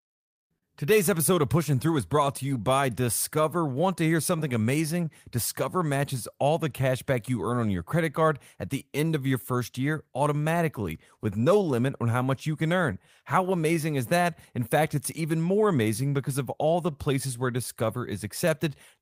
Today's episode of Pushing Through is brought to you by Discover. Want to hear something amazing? Discover matches all the cash back you earn on your credit card at the end of your first year automatically with no limit on how much you can earn. How amazing is that? In fact, it's even more amazing because of all the places where Discover is accepted